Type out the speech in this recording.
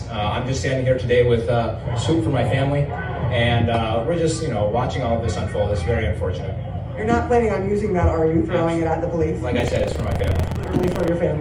Uh, I'm just standing here today with uh, soup for my family, and uh, we're just, you know, watching all of this unfold. It's very unfortunate. You're not planning on using that, are you? Throwing it at the police? Like I said, it's for my family. Literally for your family.